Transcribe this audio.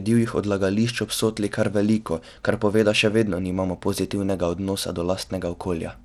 divjih odlagališč ob Sotli kar veliko, kar pove, da še vedno nimamo pozitivnega odnosa do lastnega okolja.